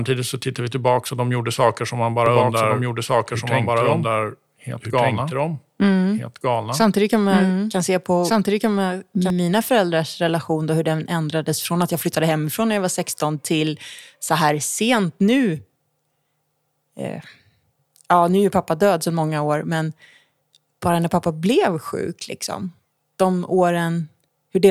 Samtidigt så tittar vi tillbaka och de gjorde saker som man bara undrar, hur tänkte de? Helt galna. Mm. Samtidigt kan man kan se på mina föräldrars relation då, hur den ändrades från att jag flyttade hemifrån när jag var 16 till så här sent nu. Eh, ja, nu är ju pappa död sedan många år, men bara när pappa blev sjuk, liksom. de åren, hur